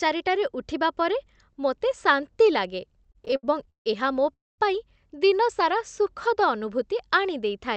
ଚାରିଟା ରେ ଉଠିବା ପରେ ମୋତେ ଶାନ୍ତି ଲାଗେ ଏବଂ ଏହା ମୋ ପାଇଁ ଦିନସାରା ସୁଖଦ ଅନୁଭୂତି ଆଣି ଦେଇଥାଏ।